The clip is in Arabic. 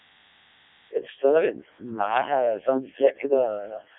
اشتغلت معاها ساوند تراك كده